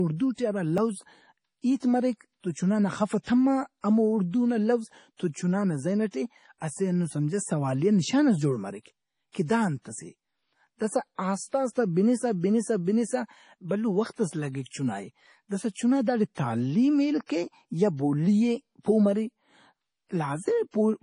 اُڑدو ٹے ہرا لوز ہیت مریک تو چُنانا خف آ تم ہمو اڑدو نا لوز تو چنانا ذہن ئٹے اسہ ہندن سمجھہ سوالیہ نشانس جوڑمریک کہ دا انت ئس اے۔ داسا آستہ آستہ بِنِسہ بنسہ بِنسہ بھلووختس لگّک چُنا ئے داسا چُنا داڑے تعلیم ہیل کے یا بولی ئے پو مرے۔ لازم اے